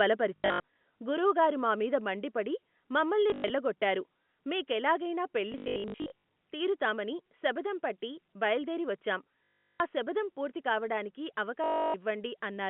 బలపరిచాం గురువు గారు మామీద మండిపడి మమ్మల్ని వెళ్ళగొట్టారు మీ కెలాగయినా పెళ్లి చేయించి తీరుతామని శపధంపట్టి బయలుదేరి వచ్చాం శపథం పూర్తికావటానికి అవకాశం ఇవ్వండి అన్నారు